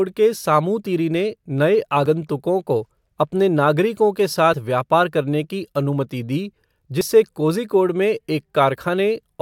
के सामूतिरि ने नए आगंतुकों को अपने नागरिकों के साथ व्यापार करने की अनुमति दी, जिससे कोज़िकोड में एक कारखाने